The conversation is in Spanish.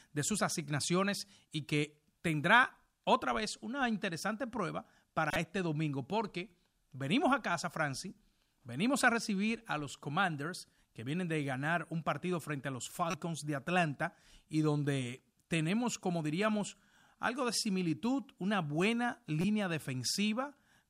de sus asignaciones y que tendrá otra vez una interesante prueba para este domingo, porque venimos a casa, Francis. venimos a recibir a los Commanders que vienen de ganar un partido frente a los Falcons de Atlanta y donde tenemos, como diríamos, algo de similitud, una buena línea defensiva